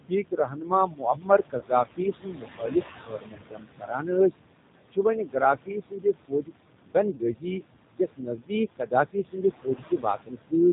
لیبیاہٕکہِ رہنما Muammar Gaddafi سٕنٛدِ مُخٲلِف خٲرمقدم کران ٲسۍ، چھ، وونہِ گرافی سندِ فوجكہِ بن غازیَ یَس نزدیٖک گدافی سندِ فوجكہِ واتنہٕ سۭتۍ